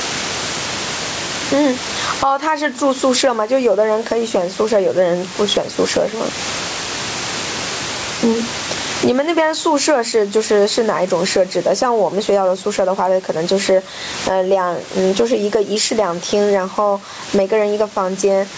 嗯，哦，他是住宿舍吗？就有的人可以选宿舍，有的人不选宿舍是吗？嗯。你们那边宿舍是就是是哪一种设置的？像我们学校的宿舍的话，它可能就是，呃，两嗯，就是一个一室两厅，然后每个人一个房间，